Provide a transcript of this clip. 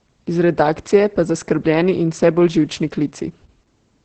Iz redakcije pa zaskrbljeni in vse bolj živčni klici.